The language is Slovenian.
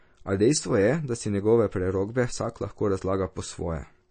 A dejstvo je, da si njegove prerokbe vsak lahko razlaga po svoje.